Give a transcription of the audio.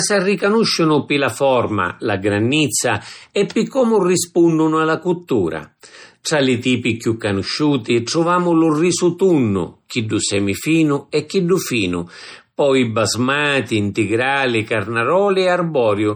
s’arricanusciunu pi la forma, la grannizza e pi comu rispunnunu a la cuttura. Tra li tipi chiù canusciuti truvamu lu risu tunnu, chiddu semifinu e chiddu finu. Poi Basmati, ntigrali, carnaroli e arboriu.